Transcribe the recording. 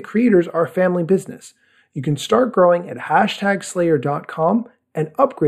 creators are a family business. You can start growing at hashtagslayer.com and upgrade